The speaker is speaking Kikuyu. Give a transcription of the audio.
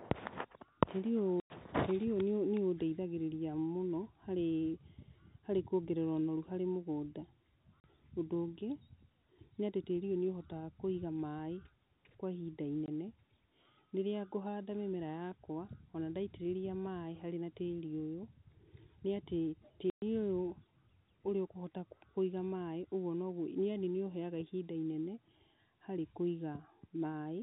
tĩri ũyũ nĩ ũndeithagĩrĩria mũno harĩ kũongerera ũnorũ harĩ mũgũnda. Ũndũ ũngĩ nĩ atĩ tĩri ũyũ nĩ ũhotaga kũiga maaĩ kwa ihinda inene. Rĩrĩa ngũhanda mĩmera yakwa, o na ndaitĩrĩria maaĩ harĩ na tĩri ũyũ, nĩ atĩ tĩri ũyũ ũria ũkũhota kũiga maaĩ, ũguo noguo yaani nĩ ũheaga ihinda inene harĩ kuiga maaĩ.